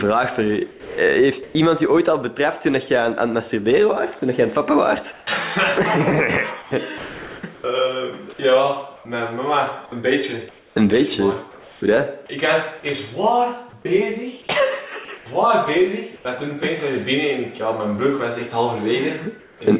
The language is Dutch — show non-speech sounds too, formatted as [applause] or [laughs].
vraag voor u. heeft iemand je ooit al betreft toen dat je aan, aan het masturberen waart? Toen dat je aan het papa waart? [laughs] Eh, ja, mijn mama, een beetje. Een beetje. Goed hè? Ik was zwaar bezig. zwaar bezig. Maar toen opeens was ik binnen en ik, ja, mijn broek was echt halverwege. En,